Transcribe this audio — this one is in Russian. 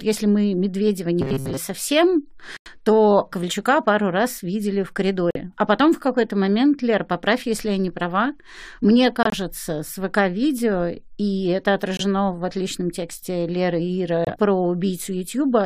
если мы Медведева не видели совсем, то Ковальчука пару раз видели в коридоре. А потом в какой-то момент, Лер, поправь, если я не права, мне кажется, с ВК-видео и это отражено в отличном тексте Леры Ира про убийцу Ютьюба